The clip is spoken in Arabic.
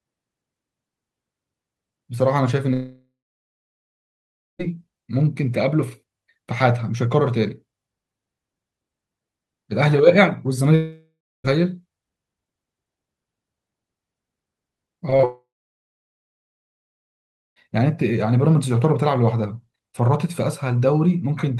بصراحة انا شايف ان دوري ممكن تقابله في في حياتها مش هيتكرر تاني الاهلي واقع والزمالك متخيل اه يعني انت يعني بيراميدز يعتبر بتلعب لوحدها فرطت في اسهل دوري ممكن ت...